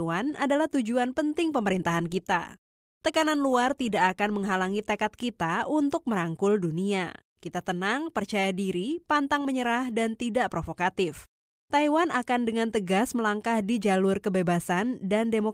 Taiwan adalah tujuan penting pemerintahan kita. Tekanan luar tidak akan menghalangi tekad kita untuk merangkul dunia. Kita tenang, percaya diri, pantang menyerah, dan tidak provokatif. Taiwan akan dengan tegas melangkah di jalur kebebasan dan